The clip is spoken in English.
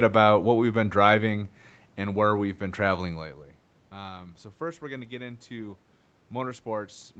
about what we've been driving and where we've been traveling lately. Um, so, first, we're going to get into motorsports.